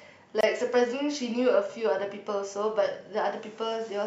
like surprisingly she knew a few other people also but the other people they all